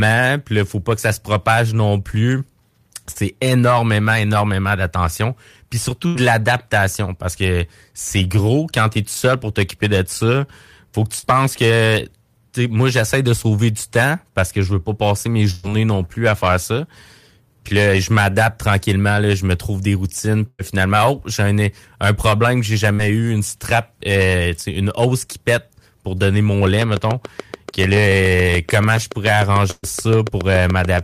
puis là, faut pas que ça se propage non plus. C'est énormément, énormément d'attention, puis surtout de l'adaptation, parce que c'est gros quand tu es tout seul pour t'occuper de ça. Faut que tu penses que moi j'essaie de sauver du temps parce que je veux pas passer mes journées non plus à faire ça. Puis là, je m'adapte tranquillement, là, je me trouve des routines. Puis là, finalement, oh, j'ai un, problème que j'ai jamais eu, une strap, euh, une hausse qui pète pour donner mon lait, mettons. Que euh, comment je pourrais arranger ça pour euh, m'adapter?